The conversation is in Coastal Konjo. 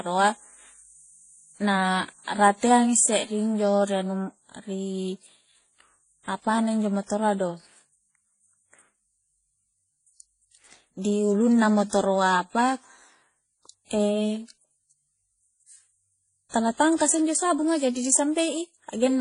a na rateang isse ri injo-ri anu rii apana injo motoroa do diulunna motoroa apa tala tangkasa injo sabunga jadi disambei i